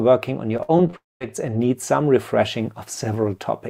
working on your own projects and need some refreshing of several topics.